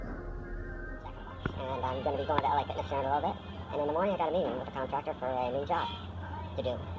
and I'm going to be going to LA Fitness here in a little bit. And in the morning, I got a meeting with the contractor for a new job to do.